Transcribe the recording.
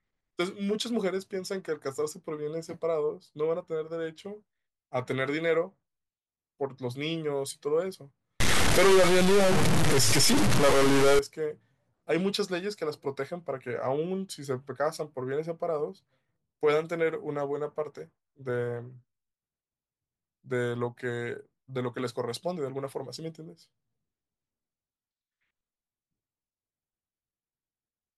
Entonces, muchas mujeres piensan que al casarse por bienes separados no van a tener derecho a tener dinero por los niños y todo eso. Pero la realidad es que sí, la realidad es que hay muchas leyes que las protegen para que aun si se casan por bienes separados, puedan tener una buena parte de, de lo que, de lo que les corresponde de alguna forma, ¿sí me entiendes?